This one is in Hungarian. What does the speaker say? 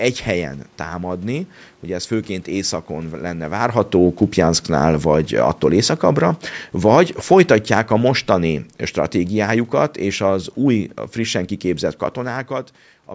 egy helyen támadni, ugye ez főként északon lenne várható, Kupjánszknál vagy attól északabbra, vagy folytatják a mostani stratégiájukat, és az új, frissen kiképzett katonákat a